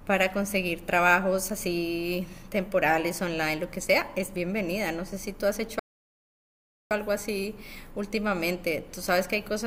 para conseguir trabajos así temporales, online, lo que sea, es bienvenida. No sé si tú has hecho algo así últimamente. Tú sabes que hay cosas